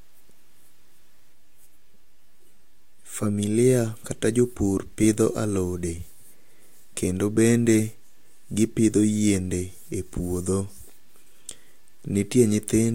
Familia[cs[ kata jopur pidho alode kendo bende gipidho yiende e puodho. Nitie nyithindo,